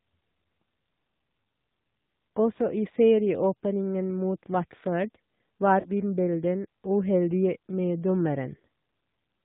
Også i serieåpningen mot Watford var Wimbledon uheldige med dommeren.